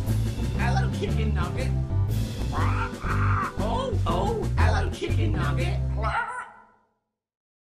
Hello, chicken nugget. Oh, oh, hello, chicken nugget.